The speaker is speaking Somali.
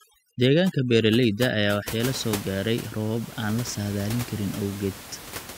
Deegaanka beeralayda ayaa waxyeelo soo gaadhay roobab aan la saadaalin karin awgeed.